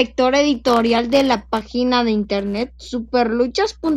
Director Editorial de la página de internet superluchas.com.